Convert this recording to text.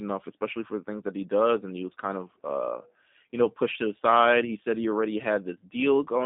enough, especially for the things that he does, and he was kind of, uh, you know, pushed aside. He said he already had this deal going